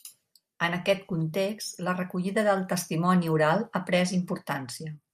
En aquest context, la recollida del testimoni oral ha pres importància.